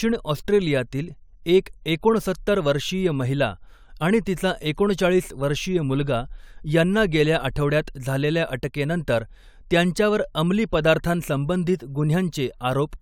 ऑस्ट्रेलियातील एक एकोणसत्तर वर्षीय महिला आणि तिचा एकोणचाळीस वर्षीय मुलगा यांना गेल्या आठवड्यात झालेल्या अटकेनंतर त्यांच्यावर अमली पदार्थांसंबंधित गुन्ह्यांचे आरोप